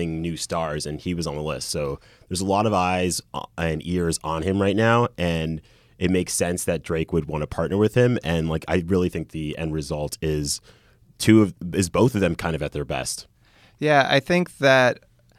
new stars, and he was on the list. So there's a lot of eyes uh, and ears on him right now. And it makes sense that Drake would want to partner with him. And like, I really think the end result is two of, is both of them kind of at their best. Yeah, I think that